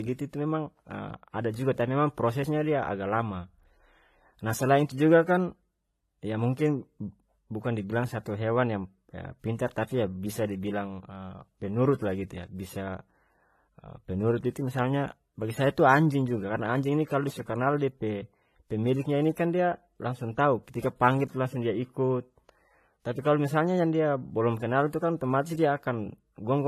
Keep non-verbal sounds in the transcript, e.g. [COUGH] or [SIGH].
begitu tu memang [HESITATION] ada juga tapi memang prosesnya dia agak lama nah selain itu juga kan yah mungkin [HESITATION] bukan dibilang satu hewan yang [HESITATION] pintar tapi yah bisa dibilang [HESITATION] penurut lah gitu yah bisa [HESITATION] penurut itu misalnya bagi saya itu anjing juga karena anjing ini kalu dia so kanal dia pe pemiliknya ini kan dia langsung tau ketika pangge itu langsung dia iko tapi kalu misalnya yang dia bolom kenal itu kan otomatis dia akan gonggong